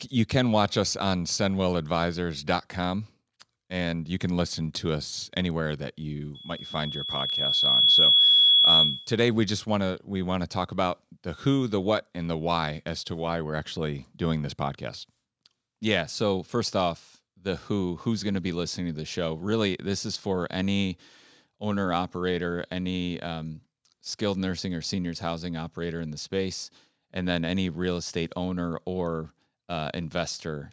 you can watch us on senwelladvisors.com and you can listen to us anywhere that you might find your podcast on. So um, today we just want to we want to talk about the who, the what, and the why as to why we're actually doing this podcast. Yeah. So first off, the who who's going to be listening to the show. Really, this is for any owner operator, any um, skilled nursing or seniors housing operator in the space, and then any real estate owner or uh, investor